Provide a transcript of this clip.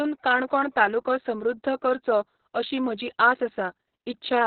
काणकोण तालुको समृद्ध करचो अशी म्हजी आस आसा, इच्छा